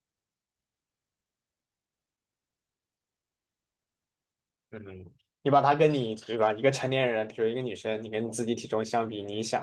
嗯，你把它跟你对吧，一个成年人，比如一个女生，你跟你自己体重相比，你一想